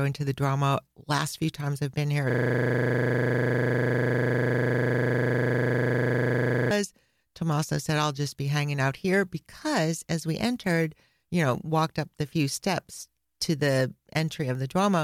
into the Duomo. Last few times I've been here, umbrellas. Tommaso said, I'll just be hanging out here because as we entered, you know, walked up the few steps to the entry of the Duomo,